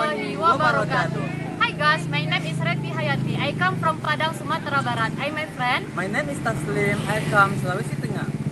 wabarakatuh. Hi guys, my name is Revi Hayati. I come from Padang, Sumatera Barat. I my friend. My name is Taslim. I come Sulawesi Tengah.